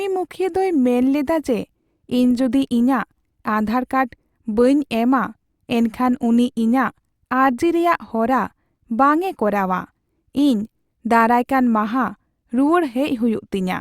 ᱠᱟᱹᱢᱤᱢᱩᱠᱷᱤᱭᱟᱹ ᱫᱚᱭ ᱢᱮᱱ ᱞᱮᱫᱟ ᱡᱮ, ᱤᱧ ᱡᱩᱫᱤ ᱤᱧᱟᱹᱜ ᱟᱫᱷᱟᱨ ᱠᱟᱨᱰ ᱵᱟᱹᱧ ᱮᱢᱼᱟ, ᱮᱱᱠᱷᱟᱱ ᱩᱱᱤ ᱤᱧᱟᱹᱜ ᱟᱨᱡᱤ ᱨᱮᱭᱟᱜ ᱦᱚᱨᱟ ᱵᱟᱝᱮ ᱠᱚᱨᱟᱣᱼᱟ ᱾ ᱤᱧ ᱫᱟᱨᱟᱭᱠᱟᱱ ᱢᱟᱦᱟ ᱨᱩᱣᱟᱹᱲ ᱦᱮᱡ ᱦᱩᱭᱩᱜ ᱛᱤᱧᱟ